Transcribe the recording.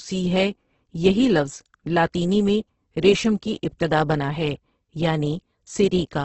٬سی ٬ ہے یہی لفظ لاطینی میں ریشم کی ابتدا بنا ہے، یعنی سیریکا۔